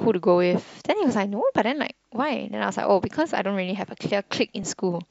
who to go with then he was like no but then like why then I was like oh because I didn't have a clear clique in school